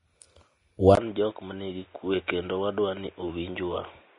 "Wan jok manigi kwe kendo wadwani owinjwa".